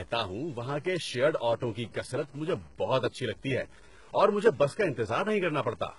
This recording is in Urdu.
رہتا ہوں وہاں کے شیرڈ آٹوؤں کی کثرت مجھے بہت اچھی لگتی ہے اور مجھے بس کا انتظار نہیں کرنا پڑتا۔